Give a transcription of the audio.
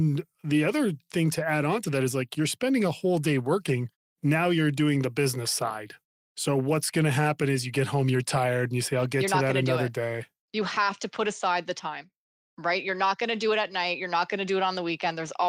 the other thing to add on to that is like you're spending a whole day working. Now you're doing the business side so what's going to happen is you get home, you're tired, and you say, "I'll get you're to that another day." You have to put aside the time, right? You're not going to do it at night. You're not going to do it on the weekend. There's